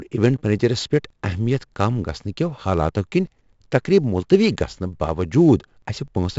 کوٚڑایونٹ منیجرس پٮ۪ٹھ اہمِیت كم گژھنہٕ كیو حالاتو كِنہِ تقریب مُلتوی گژھنہٕ باوجوٗد اسہِ پۄنٛسہٕ